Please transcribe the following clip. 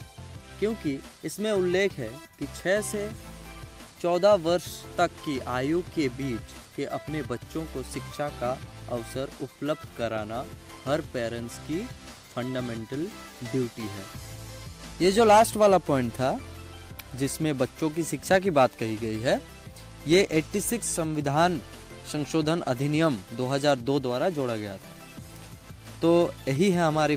क्योंकि इसमें उल्लेख है कि 6 से 14 वर्ष तक की आयु के बीच कि अपने बच्चों को शिक्षा का अवसर उपलब्ध कराना हर पेरेंट्स की फंडामेंटल ड्यूटी है ये जो लास्ट वाला पॉइंट था जिसमें बच्चों की शिक्षा की बात कही गई है ये 86 संविधान संशोधन अधिनियम 2002 द्वारा जोड़ा गया था तो यही है हमारी